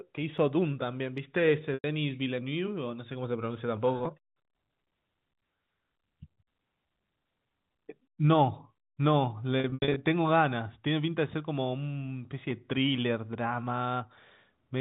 que hizo Dune también, ¿viste? Ese Denis Villeneuve, o no sé cómo se pronuncia tampoco. No, no, le, me, tengo ganas. Tiene pinta de ser como una especie de thriller, drama,